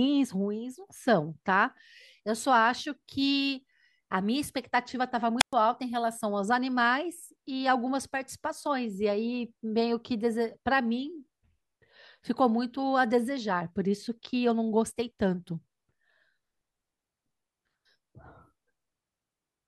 ruins não são, tá? Eu só acho que a minha expectativa estava muito alta em relação aos animais e algumas participações, e aí meio que para mim ficou muito a desejar, por isso que eu não gostei tanto,